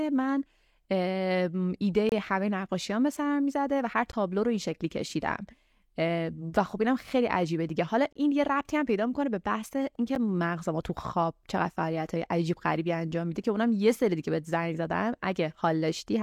من ایده همه نقاشیان به سرم میزده و هر تابلو رو این شکلی کشیدم و خب اینم خیلی عجیبه دیگه حالا این یه ربطی هم پیدا میکنه به بحث اینکه مغز ما تو خواب چقدر فعالیت های عجیب غریبی انجام میده که اونم یه سری دیگه بهت زنگ زدم اگه حال داشتی